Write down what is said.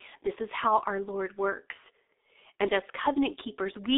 This is how our Lord works. And as covenant keepers, we